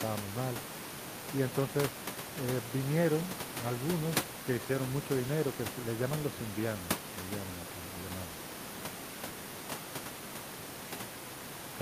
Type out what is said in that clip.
estaba muy mal, y entonces eh, vinieron algunos que hicieron mucho dinero, que se- le llaman los indianos, le llaman aquí, le llamamos.